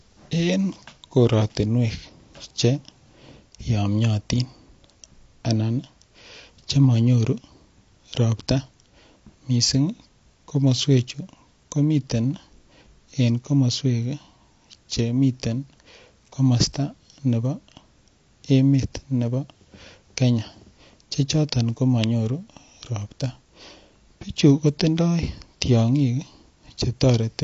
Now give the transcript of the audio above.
En korotinwek che yomnyotin anan chemonyoru robta mising komoswechu komiten en komoswek chemiten komosto nebo emet nebo Kenya che choton komonyoru robta, bichu kotindoi tiongik chetoreti